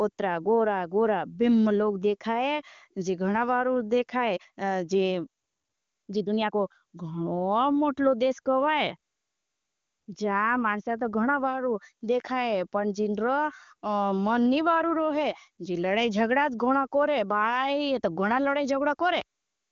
उत्रा गोरा बिम लोग देखाए जी। गहनाज वारु देखाए जी दुनिया को गहन मतलो देश। कर वै जाह मानस्यात घहन वारू देखाए पन जीन रोह मन नी वारु। रोह है जी लड़ै जगड़ाज गहन करे बाई ये तो गहना लड़ै जगड़ा क।